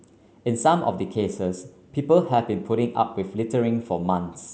in some of the cases people have been putting up with littering for months